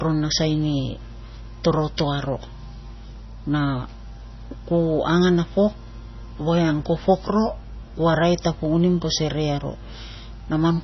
nasai ni toro ta aro. Na ku angan a pok voiang ko pok ro ku arai ta pukinim ko serei aro, na man